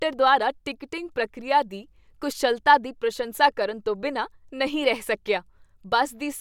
ਦੁਆਰਾ ਟਿਕਟਿੰਗ ਪ੍ਰਕਿਰਿਆ ਦੀ ਕੁਸ਼ਲਤਾ ਦੀ ਪ੍ਰਸ਼ੰਸਾ ਕਰਨ ਤੋਂ ਬਿਨਾਂ ਨਹੀਂ ਰਹਿ ਸਕਿਆ। ਬੱਸ ਦੀ